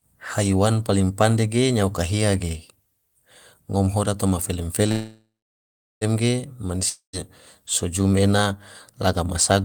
Haiwan paling pande ge nyao kahia ge, ngom hoda toma felem felem ge mansia sujum ena laga ma sagu